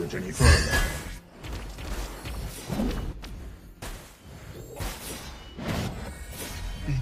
it any further. Be